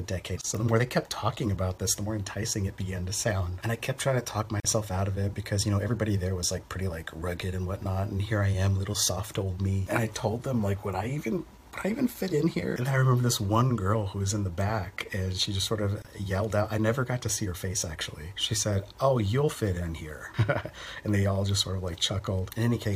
decade. So the more they kept talking about this, the more enticing it began to sound. And I kept trying to talk myself out of it because, you know, everybody there was like pretty like rugged and whatnot. And here I am, little soft old me. And I told them like, would I even would I even fit in here? And I remember this one girl who was in the back and she just sort of yelled out. I never got to see her face actually. She said, oh, you'll fit in here. and they all just sort of like chuckled. In any case,